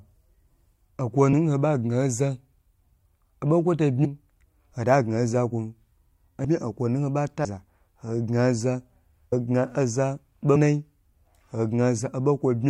okwo nu nho bagna oza obo kwo to bma hota ga oza kwon bmi okwenu hoba ta za hogna aza hoga oza bomanai hoga aza obo kwo bma